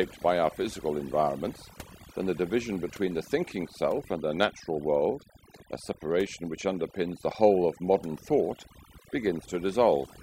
shaped by our physical environments, then the division between the thinking self and the natural world, a separation which underpins the whole of modern thought, begins to dissolve.